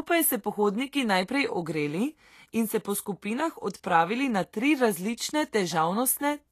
skupaj s pohodniki najprej ogreli in se po skupinah odpravili na tri različne težavnostne